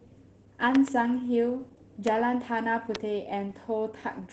Ann Siang Hill Jalan Tanah Puteh and Toh Tuck